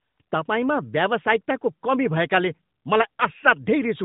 तपाईँमा व्यावसायिकताको कमी भएकाले मलाई असाध्यै रिस